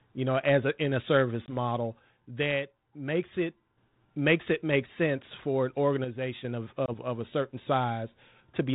you know, as a, in a service model that makes it makes it make sense for an organization of, of, of a certain size to be